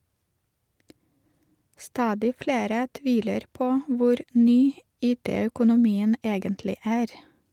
Stadig flere tviler på hvor "ny" IT-økonomien egentlig er.